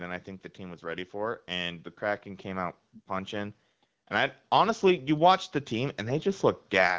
than I think the team was ready for. And the Kraken came out punching. And I honestly, you watch the team and they just look gassed.